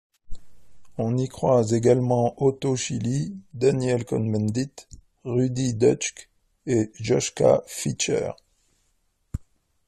On y croise également Otto Schilly, Daniel Cohn-Bendit, Rudi Dutschke et Joschka Fischer.